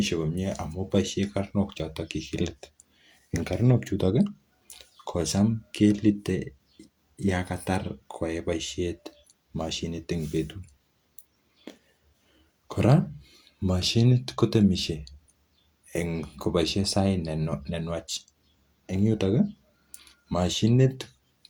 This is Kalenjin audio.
komie amu boishet karnok choto che kikilit karnok chutok ko cham kelitei yo katar koyoe boishet mashinit eng betut kora mashinit kotemishei koboisie sait nenwach eng yutok mashinit